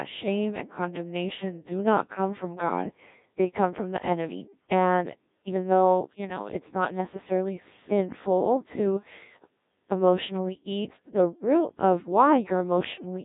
shame and condemnation do not come from God, they come from the enemy. And even though, you know, it's not necessarily sinful to emotionally eat, the root of why you're emotionally